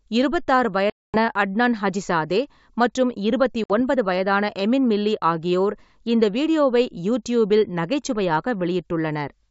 இருபத்தாறு வயதான Adnan Hajizadeh மற்றும் இருபத்தி ஒன்பது வயதான எமின் மில்லி ஆகியோர் இந்த வீடியோவை யூடியூப்பில் நகைச்சுவையாக வெளியிட்டுள்ளனர்.